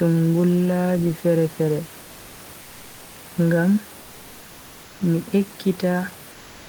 sungullaji fere-fere, ngam mi ekkita